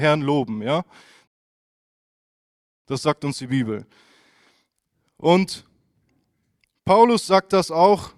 Herrn loben. Ja, das sagt uns die Bibel. Und Paulus sagt das auch